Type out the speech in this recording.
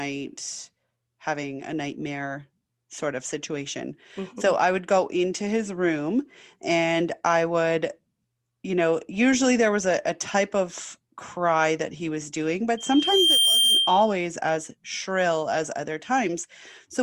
night having a nightmare sort of situation. Mm-hmm. So I would go into his room and I would, you know, usually there was a, a type of cry that he was doing, but sometimes it wasn't always as shrill as other times. So,